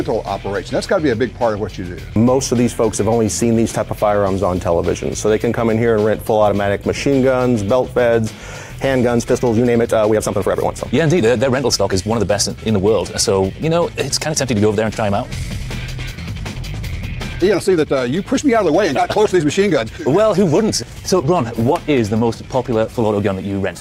operation. That's got to be a big part of what you do. Most of these folks have only seen these type of firearms on television, so they can come in here and rent full automatic machine guns, belt feds, handguns, pistols, you name it. Uh, we have something for everyone. So yeah, indeed, their, their rental stock is one of the best in, in the world. So you know, it's kind of tempting to go over there and try them out. Iain, I see that uh, you pushed me out of the way and got close to these machine guns. Well, who wouldn't? So, Ron, what is the most popular full auto gun that you rent